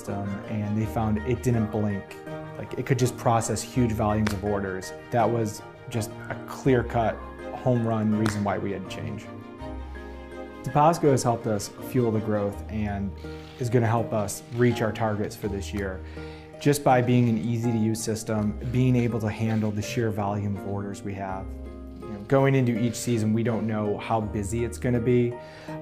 system and they found it didn't blink like it could just process huge volumes of orders. That was just a clear-cut home run reason why we had to change. Deposco has helped us fuel the growth and is going to help us reach our targets for this year. Just by being an easy to use system, being able to handle the sheer volume of orders we have, you know, going into each season, we don't know how busy it's going to be,